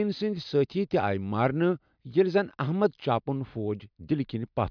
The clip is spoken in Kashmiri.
سٕنٛدۍ سٲتھی تہِ آیہ مارنہٕ، ییٚلہ زن احمد چاپُن فوج دِلہ کنۍ پتھ